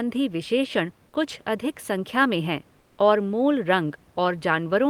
विशेषण कुछ अधिक संख्या में हैं और मूल रंग और जानवरों